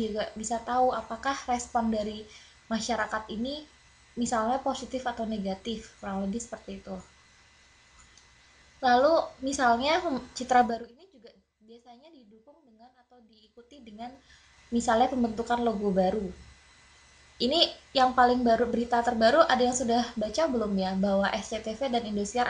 dia bisa tahu apakah respon dari masyarakat ini misalnya positif atau negatif kurang lebih seperti itu lalu misalnya citra baru ini juga biasanya didukung dengan atau diikuti dengan misalnya pembentukan logo baru ini yang paling baru berita terbaru ada yang sudah baca belum ya bahwa SCTV dan Indosiar